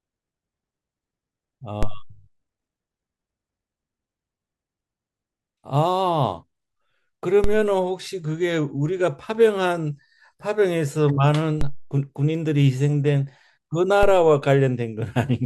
아, 아 그러면은 혹시 그게 우리가 파병한 파병에서 많은 군, 군인들이 희생된 그 나라와 관련된 건